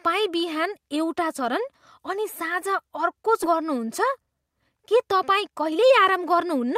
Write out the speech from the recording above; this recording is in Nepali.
तपाईँ बिहान एउटा चरण अनि साँझ अर्को गर्नुहुन्छ! के तपाईँ कहिल्यै आराम गर्नुहुन्न?